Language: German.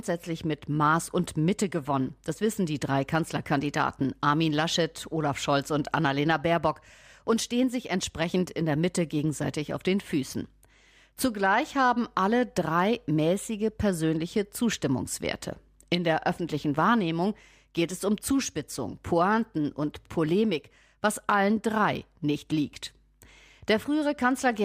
grundsätzlich mit Maß und Mitte gewonnen. Das wissen die drei Kanzlerkandidaten Armin Laschet, Olaf Scholz und Annalena Baerbock und stehen sich entsprechend in der Mitte gegenseitig auf den Füßen. Zugleich haben alle drei mäßige persönliche Zustimmungswerte. In der öffentlichen Wahrnehmung geht es um Zuspitzung, Pointen und Polemik, was allen drei nicht liegt. Der frühere Kanzler